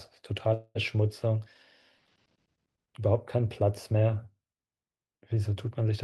totale Verschmutzung, überhaupt kein Platz mehr. Wieso tut man sich